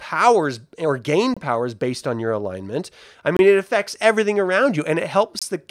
powers or gain powers based on your alignment. I mean, it affects everything around you, and it helps the